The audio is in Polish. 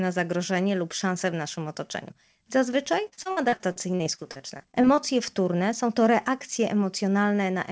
na zagrożenie lub szanse w naszym otoczeniu. Zazwyczaj są adaptacyjne i skuteczne. Emocje wtórne są to reakcje emocjonalne na